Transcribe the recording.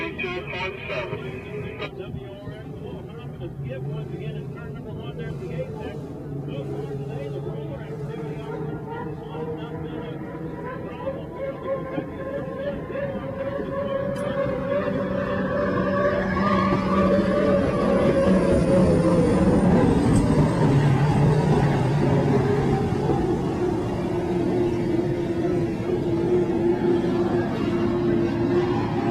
WRX will hop and skip once again in turn number one there at the apex. Go forward.